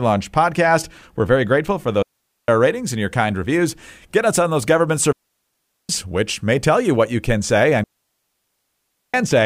Lunch podcast. We're very grateful for those ratings and your kind reviews. Get us on those government surveillance devices, which may tell you what you can say and can say,